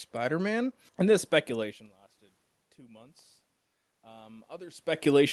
Spider-Man? And this speculation lasted two months. Um, other speculation,